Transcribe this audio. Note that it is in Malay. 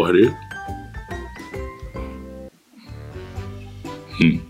dia. Hmm.